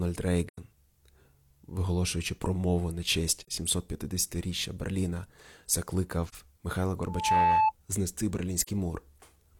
Рональд Рейган, виголошуючи промову на честь 750-річчя Берліна, закликав Михайла Горбачова знести Берлінський мур.